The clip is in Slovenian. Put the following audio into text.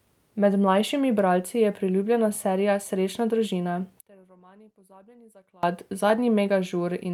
Med mlajšimi bralci je priljubljena serija Srečna družina ter romani Pozabljeni zaklad, Zadnji mega žur